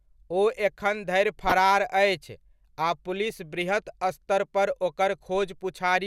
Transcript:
ओ एखन धरि फरार अछि आ पुलिस बृहत् स्तर पर ओकर खोजपुछारी